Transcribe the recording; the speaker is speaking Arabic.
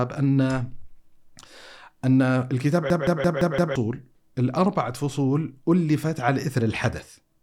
أن ان الكتاب فصول الاربعه فصول الفت على اثر الحدث